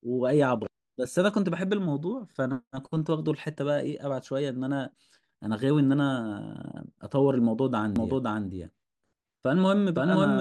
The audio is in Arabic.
واي عبط بس انا كنت بحب الموضوع فانا كنت واخده الحتة بقى ايه ابعد شوية ان انا انا غاوي ان انا اطور الموضوع ده عندي يعني فالمهم بقى انا